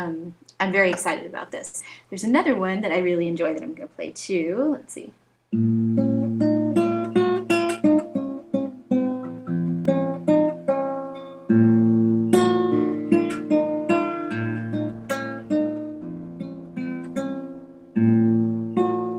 um, I'm very excited about this. There's another one that I really enjoy that I'm going to play too. Let's see.